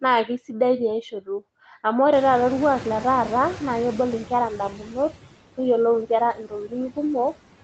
naa kesidai tiashoto amu ore orkuak le taata naa kebol nkera ndamunot neyiolou nkera ntokitin kumok